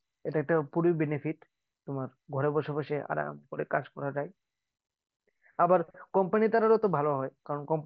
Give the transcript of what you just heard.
এটা একটা পুরো বেনিফিট তোমার ঘরে বসে বসে আরাম করে কাজ করা যায় আবার কোম্পানি তারারও তো ভালো হয় কারণ কোম্পানি